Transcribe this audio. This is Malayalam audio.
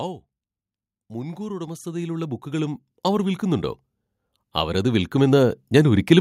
വൗ! മുൻകൂർ ഉടമസ്ഥതയിലുള്ള ബുക്കുകളും അവർ വിൽക്കുന്നുണ്ടോ? അവരത് വിൽക്കുമെന്ന് ഞാൻ ഒരിക്കലും